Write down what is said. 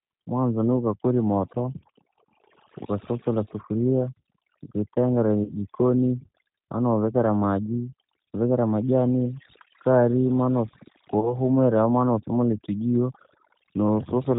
Mwanzo ni wakaakoni ya moto, ukasusula sufuria, ukitengeraa jikonii, maa novikiraa maji, vikiraa majanii, sukarii maana koo wahumwiree amaanosusula ichujiwoo, nosusula